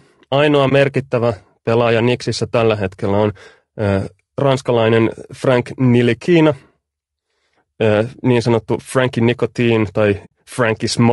ainoa merkittävä pelaaja Niksissä tällä hetkellä on äh, ranskalainen Frank Nilikina, äh, niin sanottu Frankie Nicotine tai Frankie